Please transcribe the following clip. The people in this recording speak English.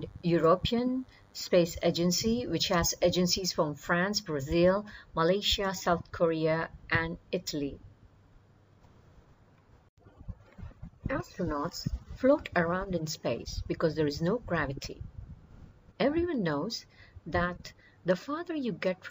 European Space Agency, which has agencies from France, Brazil, Malaysia, South Korea, and Italy. Astronauts float around in space because there is no gravity. Everyone knows that the farther you get